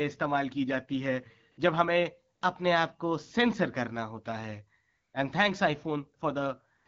लिए इस्तेमाल की जाती है जब हमें अपने आप को सेंसर करना होता है and thanks iPhone for the